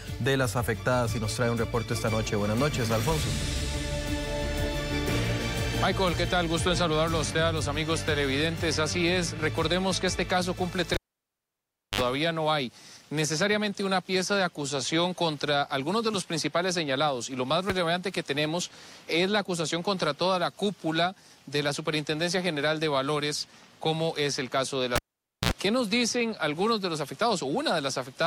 de las afectadas y nos trae un reporte esta noche. Buenas noches, Alfonso. Michael, ¿qué tal? Gusto en saludarlo a usted, a los amigos televidentes. Así es, recordemos que este caso cumple tres todavía no hay necesariamente una pieza de acusación contra algunos de los principales señalados. Y lo más relevante que tenemos es la acusación contra toda la cúpula de la Superintendencia General de Valores, como es el caso de la ¿Qué nos dicen algunos de los afectados o una de las afectadas